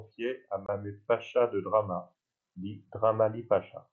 confié à Mahmud Pacha de Drama, dit Dramali Pacha.